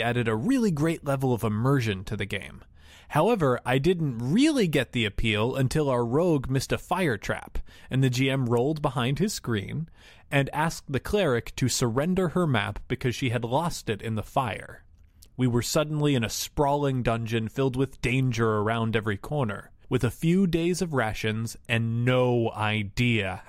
added a really great level of immersion to the game. However, I didn't really get the appeal until our rogue missed a fire trap, and the GM rolled behind his screen and asked the cleric to surrender her map because she had lost it in the fire. We were suddenly in a sprawling dungeon filled with danger around every corner, with a few days of rations and no idea